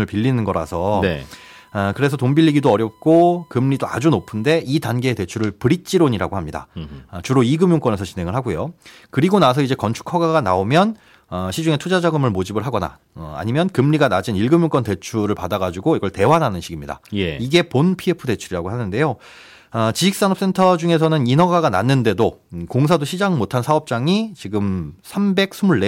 빌리는 거라서 네. 어, 그래서 돈 빌리기도 어렵고 금리도 아주 높은데 이 단계의 대출을 브릿지론이라고 합니다. 어, 주로 이금융권에서 진행을 하고요. 그리고 나서 이제 건축 허가가 나오면 어, 시중에 투자 자금을 모집을 하거나 어, 아니면 금리가 낮은 일금융권 대출을 받아가지고 이걸 대환하는 식입니다. 예. 이게 본 PF 대출이라고 하는데요. 어, 지식산업센터 중에서는 인허가가 났는데도 음, 공사도 시작 못한 사업장이 지금 324곳이나